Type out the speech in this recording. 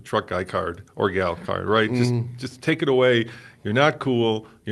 truck guy card or gal card, right? Mm. Just just take it away. You're not cool. You're